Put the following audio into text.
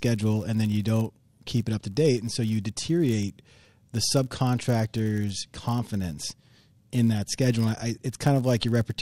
schedule and then you don't keep it up to date, and so you deteriorate the subcontractor's confidence in that schedule. I, it's kind of like your